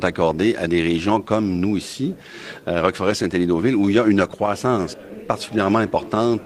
accordées à des régions comme nous ici, euh, roquefort saint élie où il y a une croissance particulièrement importante